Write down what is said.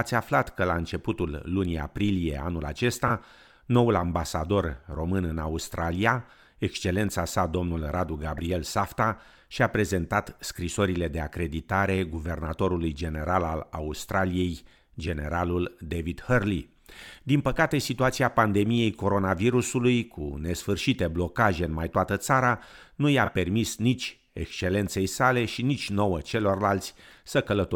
ați aflat că la începutul lunii aprilie anul acesta, noul ambasador român în Australia, excelența sa domnul Radu Gabriel Safta, și-a prezentat scrisorile de acreditare guvernatorului general al Australiei, generalul David Hurley. Din păcate, situația pandemiei coronavirusului, cu nesfârșite blocaje în mai toată țara, nu i-a permis nici excelenței sale și nici nouă celorlalți să călătorim